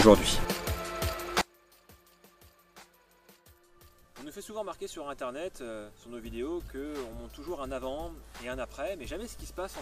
aujourd'hui. On nous fait souvent remarquer sur internet, sur nos vidéos, qu'on monte toujours un avant et un après, mais jamais ce qui se passe